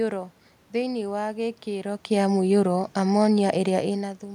Thĩinĩ wa gĩkĩro kia mũiyũro amonia iria ĩna thumu